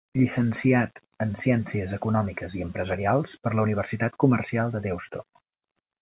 Llicenciat en Ciències Econòmiques i Empresarials per la Universitat Comercial de Deusto.